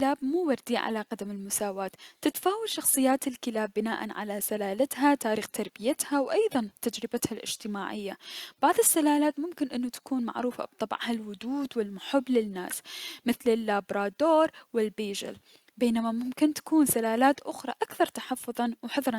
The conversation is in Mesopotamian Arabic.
مو وردية على قدم المساواة ، تتفاو شخصبات الكتاب بناء سلالتها ، تاريخ تربيتها و ايضا تجربتها الأجتماعيية بعض السلالات ممكن انو تكون معروفة بطبعها الودود و المحب للناس مثل اللابرادور و البيشل، بينما ممكن تكون سلالات اخرى اكثر تحفظا و حذرا